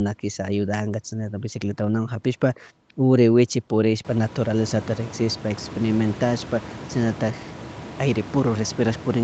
kiza ayudanka quiza ayudanka chashna bicicletwan japishpa uri wichi purishpa natarualezata riksikshpa experimentashpa chashanallatak aire puru respirashpa